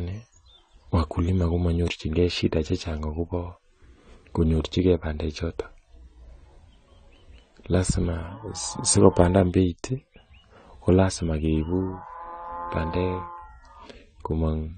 wakulima kobunei shida chechang. lazima ko lasima keibu bandek komong